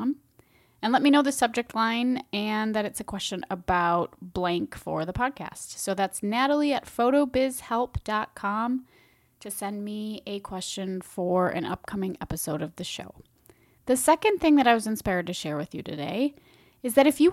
and let me know the subject line and that it's a question about blank for the podcast. So that's Natalie at photobizhelp.com to send me a question for an upcoming episode of the show. The second thing that I was inspired to share with you today is that if you